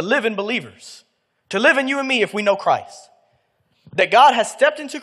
live in believers, to live in you and me if we know Christ. That God has stepped into